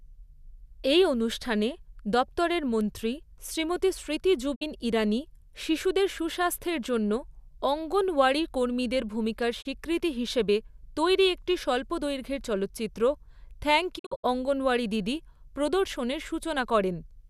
এই অনুষ্ঠানে দপ্তরের মন্ত্রী শ্রীমতী স্মৃতি জুবিন ইরানি শিশুদের সুস্বাস্থ্যের জন্য অঙ্গনওয়াড়ি কর্মীদের ভূমিকার স্বীকৃতি হিসেবে তৈরি একটি স্বল্প দৈর্ঘ্যের চলচ্চিত্র 'থ্যাঙ্কইউ অঙ্গনওয়াড়িদিদি' প্রদর্শনের সূচনা করেন।